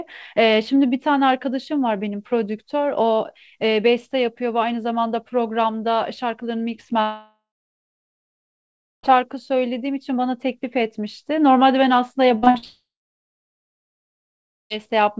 Eee, şimdi bir tane arkadaşım var benim prodüktör. O eee, beste yapıyor ve aynı zamanda programda şarkıların mix şarkı söylediğim için bana teklif etmişti. Normalde ben aslında yabancı beste